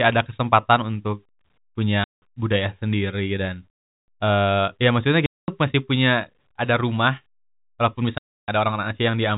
ada kesempatan untuk punya budaya sendiri dan, uh, ya maksudnya tuh masih punya ada rumah, walaupun misalnya ada orang-orang Asia yang